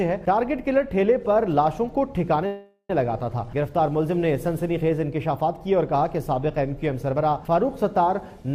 سے ہے target colour ٹھیلے پر لاشوں کو ٹھکانے لگاتا تھا گرفتار ملزم نے سنسنی خیز انکشافات کی اور کہا کہ سابق ایم کیو ایم سربراہ فاروق ستار